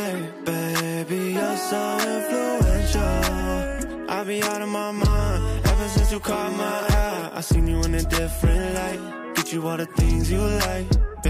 Baby, you're so influential I be out of my mind, ever since you caught my eye I seen you in a different light Get you all the things you like Baby,